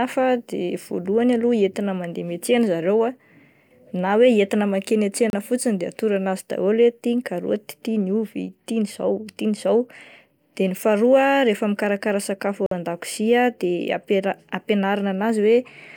hafa de voalohany aloha entina mandeha miantsena zareo ah na hoe entina makeny an-tsena fotsiny de atoro anazy daholo hoe ity ny karoty, ity ny ovy, ity ny izao, ity ny izao. De ny faharoa rehefa mikarakara sakafo ao an-dakozia ah de ampiara-ampianarina anazy hoe